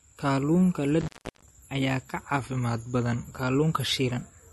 Kalluunka la ayaa ka caafimaad badan kalluunka shiilan.